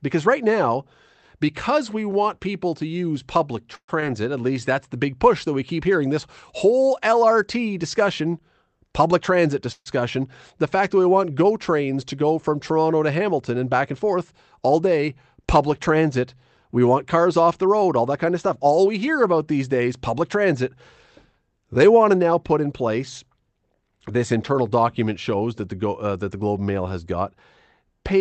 Because right now, because we want people to use public transit, at least that's the big push that we keep hearing this whole LRT discussion, public transit discussion, the fact that we want Go trains to go from Toronto to Hamilton and back and forth all day, public transit we want cars off the road, all that kind of stuff. All we hear about these days, public transit. They want to now put in place this internal document shows that the Go, uh, that the Globe and Mail has got